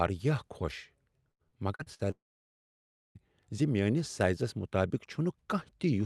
واریاہ خۄش مگر ز میٲنس سایزس مطابق چھنہٕ کانٛہہ تہِ